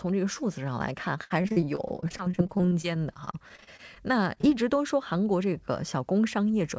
从这个数字上来看，还是有上升空间的哈？那一直都说韩国这个小工商业者